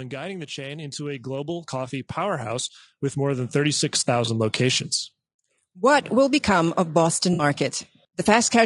in guiding the chain into a global coffee powerhouse with more than 36,000 locations. What will become of Boston Market? The fast